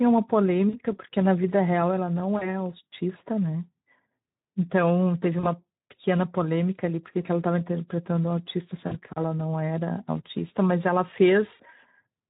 uma polêmica, porque na vida real ela não é autista, né? Então teve uma pequena polêmica ali, porque que ela estava interpretando um autista, sendo que ela não era autista, mas ela fez